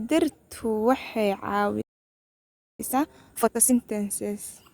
dhirtu waxay caawisaa photosynthesis.